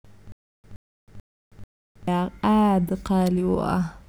ayaa aad qaali u ah.